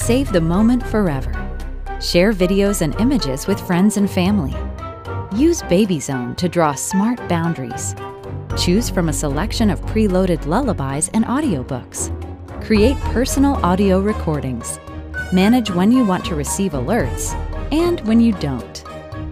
save the moment forever. Share videos and images with friends and family. Use Baby Zone to draw smart boundaries. Choose from a selection of preloaded lullabies and audiobooks. Create personal audio recordings. Manage when you want to receive alerts and when you don't.